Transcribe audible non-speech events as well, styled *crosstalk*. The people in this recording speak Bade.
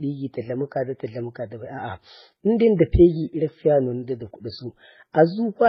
sədigi, ka jlamu kada, ka jlamu kada bai, *hesitation* in dai əmda pegi irik fiyano tətau dasu. aʒu kwari